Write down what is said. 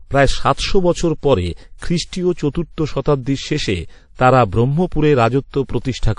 প্রায় সাতশো বছর পরে, খ্রিষ্টীয় চতুর্থ শতাব্দীর শেষে, তাঁরা ব্রহ্মপুরে রাজত্ব প্রতিষ্ঠা